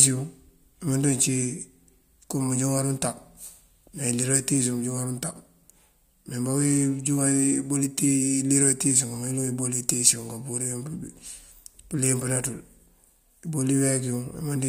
yun, imënţ yun cí kom bënjúŋar untab ne iliroŋ itíis yun pur bënjúŋar untab. Me mëwín iliroŋ itíis ne ebol itíis yun kampuriri yun pëleempënan ţël. Ebol iyeekun imënţ